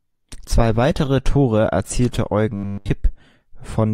Die zwei weiteren Tore erzielte Eugen Kipp von